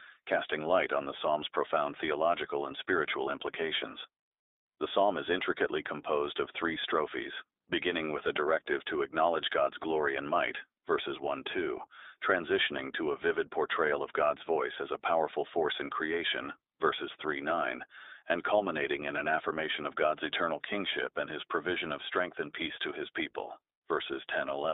casting light on the psalm's profound theological and spiritual implications. The psalm is intricately composed of three strophes, beginning with a directive to acknowledge God's glory and might, verses 1-2, transitioning to a vivid portrayal of God's voice as a powerful force in creation, verses 3-9, and culminating in an affirmation of God's eternal kingship and his provision of strength and peace to his people, verses 10-11.